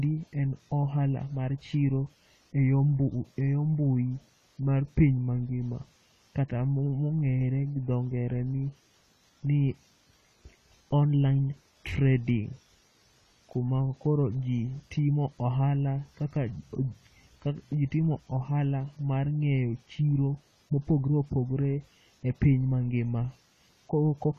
endi en ohala mar chiro e yo eyo mbui mar piny mangima kata mongere gi dho ngere ni ni online trading. Kuma koro ji timo ohala kaka ji timo ohala mar ng'eyo chiro mopogore opgore e piny mangima ka